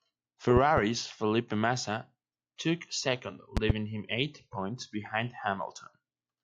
Ferrari's Felipe Massa took second leaving him eight points behind Hamilton.